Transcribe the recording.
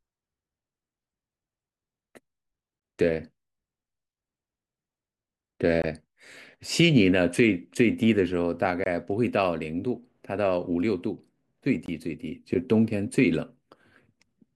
对对。悉尼呢，最最低的时候大概不会到零度，它到五六度，最低最低，就是冬天最冷。